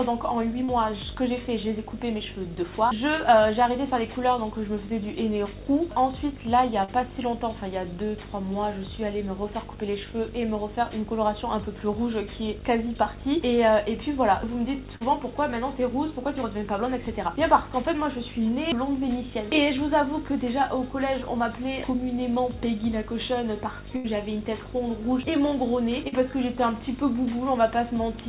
donc en 8 mois, ce que j'ai fait, je les ai coupés mes cheveux deux fois. Je euh, J'ai arrêté de faire les couleurs, donc je me faisais du henné roux. Ensuite, là, il y a pas si longtemps, enfin il y a 2-3 mois, je suis allée me refaire couper les cheveux et me refaire une coloration un peu plus rouge qui est quasi partie. Et, euh, puis voilà, vous me dites souvent pourquoi maintenant t'es rouge, pourquoi tu redeviens pas blonde, etc. Bien parce qu'en fait, moi je suis née blonde vénitienne. Et je vous avoue que déjà au collège, on m'appelait communément Peggy la cochonne parce que j'avais une tête ronde, rouge et mon gros nez et parce que j'étais un petit peu boubou on va pas se mentir.